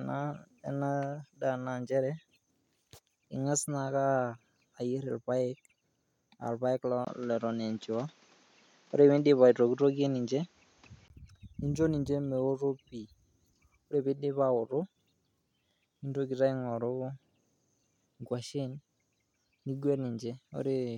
ena daa naa njere, ing'as naake ayer irpaek a irpaek naa leton e enchiwa. Ore piindip aitokitokie ninje, ninjo ninje meoto pii, ore piidip aoto nintoki taa aing'oru nkwashen nigwet ninje, ore